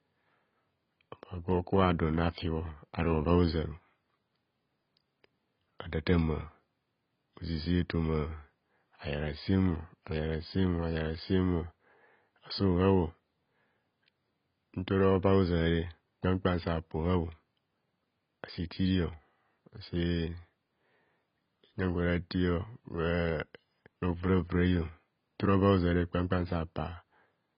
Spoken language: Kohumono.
okpo gwo kubha done ava afibho are ova ozaro ada tama ozi zia eɨoma ayar asemo ayar asemo ayar asemo ase ohabho ntora ova ozare kpam kpam sa pa ohabh ase itiri ase nyan kwarate oraa gwo viravivio ntora ova ozare kpam kpam sa pa